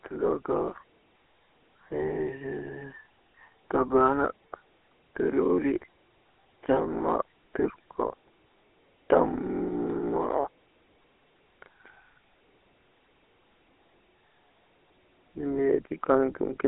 tindaa kaa, hee se tabana tololi tama tammo nimiree ti kaŋ dum